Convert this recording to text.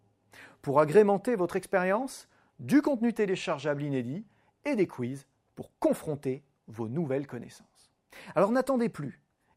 Pour agrémenter votre expérience, du contenu téléchargeable inédit et des quiz pour confronter vos nouvelles connaissances. Alors n'attendez plus